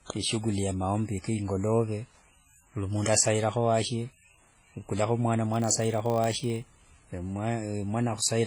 ishughuli ya maombi ka ingolobe vuli mundu ashailaho washie, hubukulaho mwana ashailaho washie, mwana ahusailaho